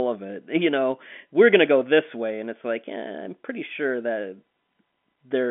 of it you know we're gonna go this way and it's like yeah i'm pretty sure that they're